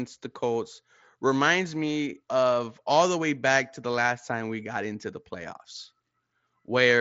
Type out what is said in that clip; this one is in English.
the Colts reminds me of all the way back to the last time we got into the playoffs, where